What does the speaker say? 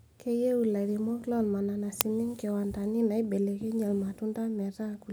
Keyieu ilairemok lormananasi inkiwandani naiebelekenyie ilmatunda metaa